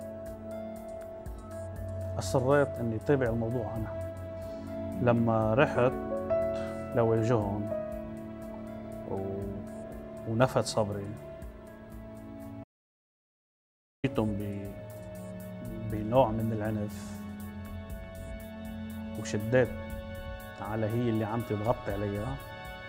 اصريت اني اتابع الموضوع انا لما رحت لواجههم و... ونفد صبري وجيتهم ب... بنوع من العنف وشديت على هي اللي عم تضغط عليها